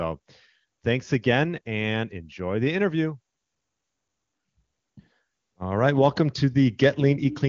So, thanks again, and enjoy the interview. All right. Welcome to the Get Lean, Eat Clean